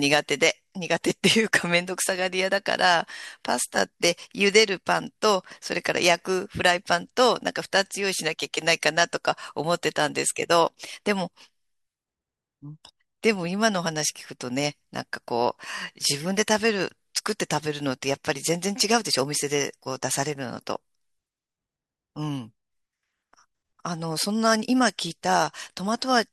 苦手で、苦手っていうかめんどくさがり屋だから、パスタって茹でるパンと、それから焼くフライパンと、なんか二つ用意しなきゃいけないかなとか思ってたんですけど、でもうんでも今のお話聞くとね、なんかこう、自分で食べる、作って食べるのってやっぱり全然違うでしょ、お店でこう出されるのと。うん。あの、そんなに今聞いたトマト味、